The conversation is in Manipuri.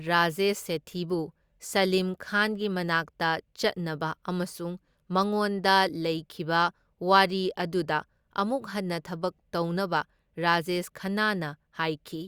ꯔꯥꯖꯦꯁ ꯁꯦꯊꯤꯕꯨ ꯁꯂꯤꯝ ꯈꯥꯟꯒꯤ ꯃꯅꯥꯛꯇ ꯆꯠꯅꯕ ꯑꯃꯁꯨꯡ ꯃꯉꯣꯟꯗ ꯂꯩꯈꯤꯕ ꯋꯥꯔꯤ ꯑꯗꯨꯗ ꯑꯃꯨꯛ ꯍꯟꯅ ꯊꯕꯛ ꯇꯧꯅꯕ ꯔꯥꯖꯦꯁ ꯈꯟꯅꯥꯅ ꯍꯥꯏꯈꯤ꯫